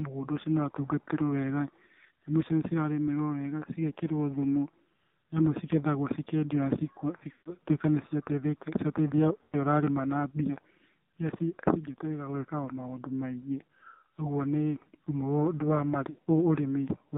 mũgũnda ũcio nĩ watungatĩrwo wega, nyamũ icio cirarĩmĩrwo wega cigekĩrwo thumu nĩamu cigethagwo cikendio na cigatuĩka nĩ ciateithia ũrĩa ũrarĩma na mbia. Mbia cingĩtũmĩka gũĩka o maũndũ maingĩ. Ũguo nĩ ũrĩmi